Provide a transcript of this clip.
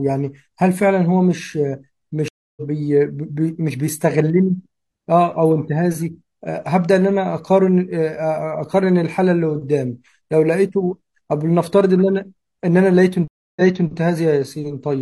يعني هل فعلا هو مش مش بي بي مش بيستغلني اه او انتهازي آه، هبدا ان انا اقارن آه، آه، اقارن الحاله اللي قدامي لو لقيته قبل نفترض ان انا ان انا لقيته انتهازي يا ياسين طيب